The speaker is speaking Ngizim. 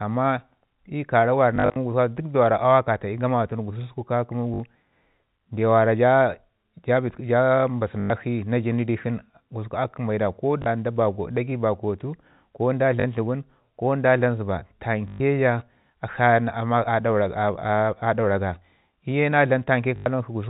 Amma iyu karak wara na kəmu gu gaɗa dək bee mi wara a wakata i gamawa gusuku ka kəmu gu ndiwa wara ja- ja- ja bit ku mbasu akshi na ji rikshin gusku a kəmaida ko da dagai bakotu ko da dlam dləgun ko da dlam zəba tamke ja a- a- a- adaura ga, iyu kena dlam tamke gusuku